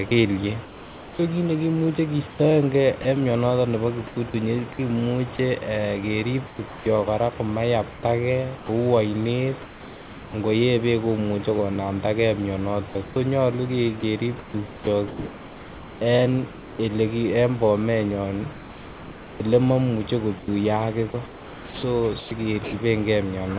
kelyek so kiit nekimuche kistoengee en mionoton nebo kipkutunyit kimuche ee kerib tukyok koraa komayaptage kouu oinet ak ngo yee beek komuche konamdagee mionoton ko nyoluu kerib tukyok ii en bomenyon ele momuche kotuyo ak igo so .sikeribengee